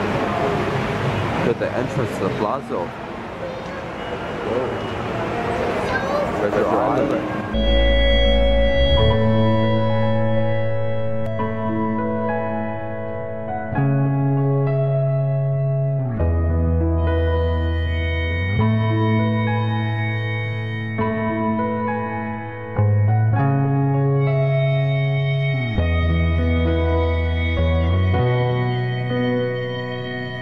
Treasure Island.